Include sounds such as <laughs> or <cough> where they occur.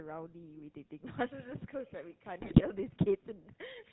rowdy irritating <laughs> ones cause like we can't handle these kids in